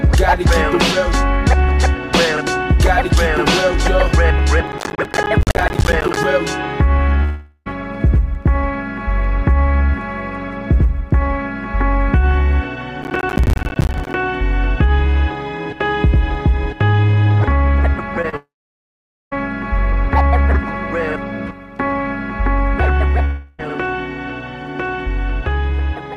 Gotta keep the real